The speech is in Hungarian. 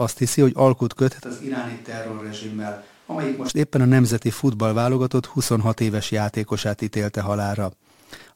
azt hiszi, hogy alkut köthet az iráni terrorrezsimmel, amelyik most éppen a nemzeti futballválogatott 26 éves játékosát ítélte halára.